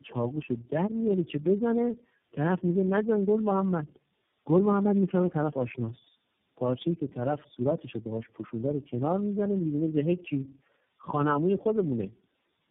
چاقوش رو در میاره که بزنه طرف میگه نزن گل محمد گل محمد میفهمه طرف آشناس پارچه که طرف صورتش رو باهاش پوشونده رو کنار میزنه میبینه زهکی خانموی خودمونه